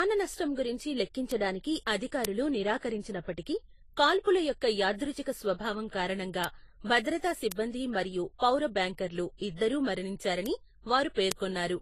ప్రాణనష్టం గురించి లెఖించడానికి అధికారులు నిరాకరించినప్పటికీ, కాల్పుల యొక్క యాదృచ్ఛిక స్వభావం కారణంగా, భద్రతా సిబ్బంది మరియు పౌర బ్యాంకర్లు ఇద్దరూ మరణించారని వారు పేర్కొన్నారు.